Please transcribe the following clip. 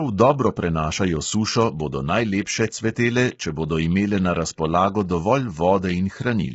dobro prenašajo sušo, bodo najlepše cvetele, če bodo imele na razpolago dovolj vode in hranil.